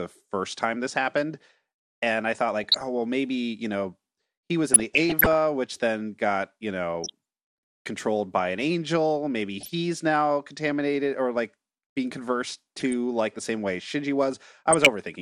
the first time this happened, and I thought like, oh well, maybe you know he was in the Eva, which then got you know controlled by an angel. Maybe he's now contaminated or like being conversed to like the same way Shinji was. I was overthinking